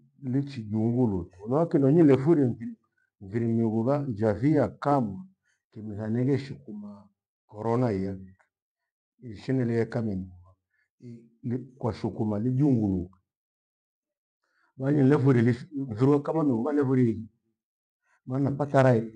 lichi jungulutwa lua kindo nilefurie njirinyughubha njafiya kamwa kimthaneghe shukumaa korona iyeki- ishindilie ikamighwa ili- kwa shukuma lijunghuluka. Wanyirephoririshi mfiru wa kama niumba leurihie maana pakharai,